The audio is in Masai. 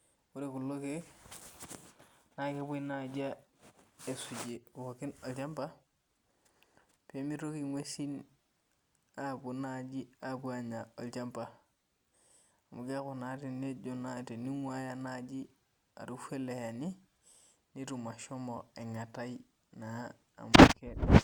ore kulo kiek na kepuoi nai aisujie pokki olchamba pemitoki ngwesi apuo anya olchamba amu keninguaya nai arufu eleshani netum ashomo aingatai amu kengu